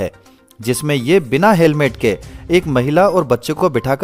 है जिसमें ये बिना हेलमेट के एक महिला और बच्चे को बिठाकर